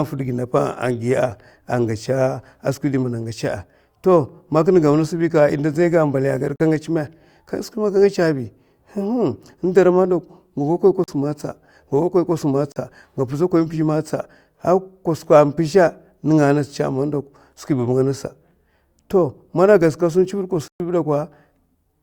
afudè gidna apa, to man ka gau ngasbi yè da ndzay ga ambali ay ngèchè skwi aka gad kada ngèchè mè? Èhung nga gokoy kosuk magatsa, nga gokoy kosuk magatsa. nga gokoy kosuk magatsa. nga gokoy mpizhè matsa kosuka a mpizhè sata skwi babbanga angasa a'to mana agas kasun chivid kosuk